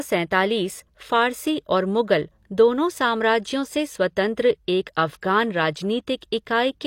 सैंतालीस फ़ारसी और मुगल दोनों साम्राज्यों से स्वतंत्र एक अफ़ग़ान राजनीतिक इकाई के